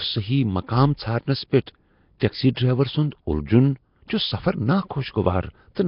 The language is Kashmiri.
صحیح مقام ژھارنس پؠٹھ ٹیکسی ڈرائیور سنٛد الجھن چھ سفر ناخوشگوار تہٕ